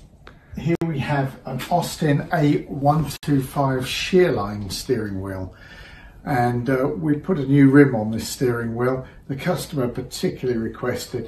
Here we have an Austin A125 Sheerline steering wheel and uh, we put a new rim on this steering wheel. The customer particularly requested